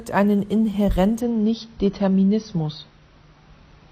einen inhärenten Nichtdeterminismus.